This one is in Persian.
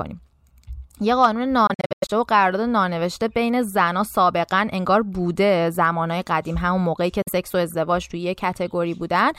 میکنیم یه قانون نانوشته و قرارداد نانوشته بین زنا سابقا انگار بوده زمانهای قدیم همون موقعی که سکس و ازدواج توی یه کتگوری بودن